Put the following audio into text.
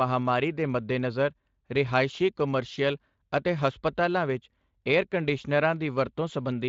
ਮਹਾਮਾਰੀ ਦੇ ਮੱਦੇਨਜ਼ਰ ਰਿਹਾਇਸ਼ੀ ਕਮਰਸ਼ੀਅਲ ਅਤੇ ਹਸਪਤਾਲਾਂ ਵਿੱਚ ਏਅਰ ਕੰਡੀਸ਼ਨਰਾਂ ਦੀ ਵਰਤੋਂ ਸਬੰਧੀ